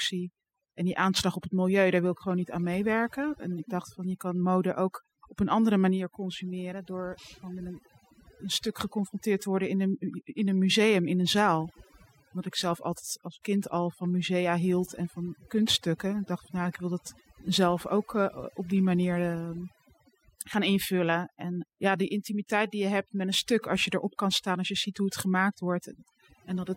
En die aanslag op het milieu, daar wil ik gewoon niet aan meewerken. En ik dacht van je kan mode ook op een andere manier consumeren door van met een, een stuk geconfronteerd te worden in een, in een museum, in een zaal. Omdat ik zelf altijd als kind al van musea hield en van kunststukken. Ik dacht van nou, ik wil dat zelf ook eh, op die manier ehm, gaan invullen. En ja, die intimiteit die je hebt met een stuk, als je erop kan staan, als je ziet hoe het gemaakt wordt. En dat